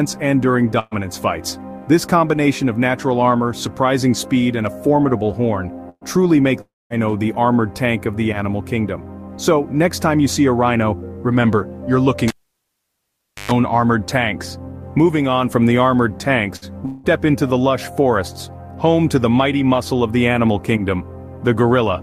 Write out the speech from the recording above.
and during dominance fights. This combination of natural armor, surprising speed and a formidable horn truly make rhino the armored tank of the animal kingdom. So, next time you see a rhino, remember, you're looking own armored tanks. Moving on from the armored tanks, we step into the lush forests, home to the mighty muscle of the animal kingdom, the gorilla.